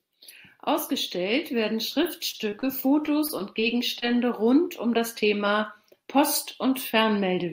Ausgestellt werden Schriftstücke, Fotos und Gegenstände rund um das Thema Post- und Fernmeldewesen.